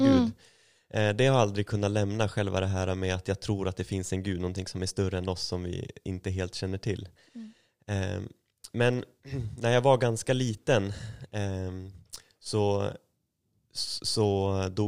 mm. Gud. Eh, det har jag aldrig kunnat lämna, själva det här med att jag tror att det finns en Gud, någonting som är större än oss som vi inte helt känner till. Mm. Eh, men när jag var ganska liten ehm, så, så dog